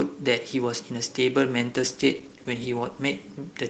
that he was in a stable mental state when he were made the